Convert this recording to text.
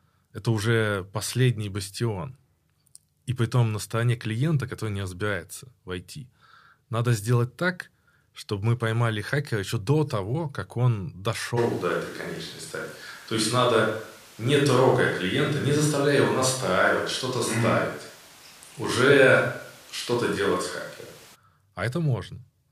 Это уже последний бастион и притом на стороне клиента, который не разбирается в IT. Надо сделать так, чтобы мы поймали хакера еще до того, как он дошел до этой конечной стадии. То есть надо, не трогая клиента, не заставляя его настраивать, что-то угу. ставить, уже что-то делать с хакером. А это можно.